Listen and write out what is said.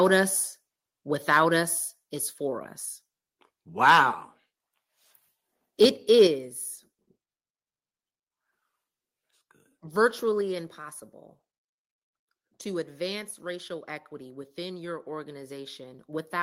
us without us is for us. Wow. It is virtually impossible to advance racial equity within your organization without